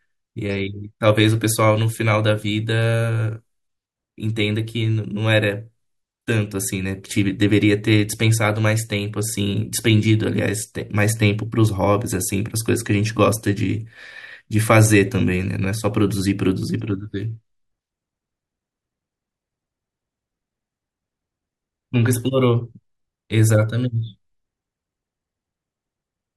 E aí talvez o pessoal no final da vida entenda que n- não era tanto assim, né? Tive- Deveria ter dispensado mais tempo assim, despendido, aliás, te- mais tempo para os hobbies assim, para as coisas que a gente gosta de de fazer também, né? Não é só produzir, produzir, produzir. Nunca explorou. Exatamente.